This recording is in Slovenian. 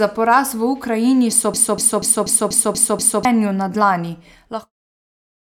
za poraz v Ukrajini so mnenju na dlani: "Lahko povem, kaj